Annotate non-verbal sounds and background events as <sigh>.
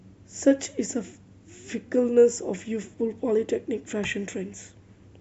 such is a <unintelligible> fickleness of youthful polytechnic fashion trends